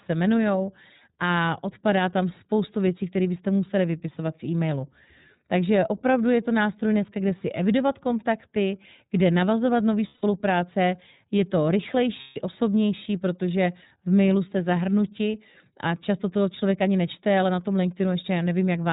se jmenujou a odpadá tam spoustu věcí, které byste museli vypisovat v e-mailu. Takže opravdu je to nástroj dneska, kde si evidovat kontakty, kde navazovat nový spolupráce. Je to rychlejší, osobnější, protože v mailu jste zahrnuti a často to člověk ani nečte, ale na tom LinkedInu ještě nevím, jak